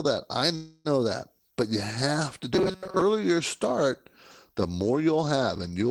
that. I know that. But you have to do it. The earlier you start, the more you'll have, and you'll